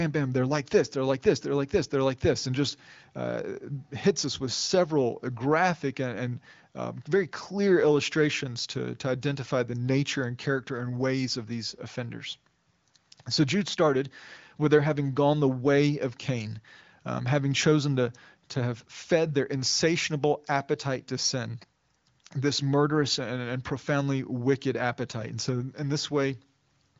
bam, bam. They're like this, they're like this, they're like this, they're like this, and just uh, hits us with several graphic and, and um, very clear illustrations to, to identify the nature and character and ways of these offenders. So Jude started with their having gone the way of Cain, um, having chosen to, to have fed their insatiable appetite to sin, this murderous and, and profoundly wicked appetite. And so, in this way,